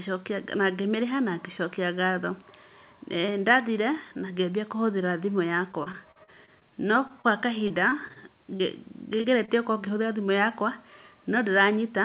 ngĩmĩrĩha na ngĩcokia ngatho. Nĩ ndathire na ngĩambia kũhũthĩra thimũ yakwa. No gwa kahinda ngĩgeretie kũhũthĩra thimũ yakwa, no ndĩranyita,